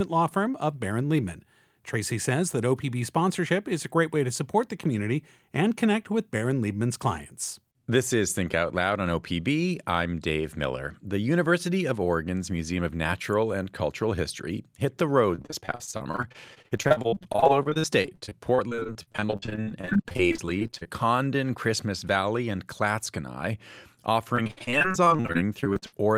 law firm of Barran Liebman. Tracy says that OPB sponsorship is a great way to support the community and connect with Barran Liebman's clients. This is Think Out Loud on OPB. I'm Dave Miller. The University of Oregon's Museum of Natural and Cultural History hit the road this past summer. It traveled all over the state to Portland, Pendleton, and Paisley, to Condon, Christmas Valley, and Clatskanie offering hands on learning through its